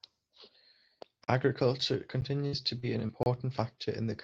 Agriculture continues to be an important factor in the